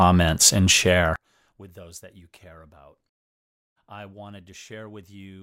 comments, and share with those that you care about. I wanted to share with you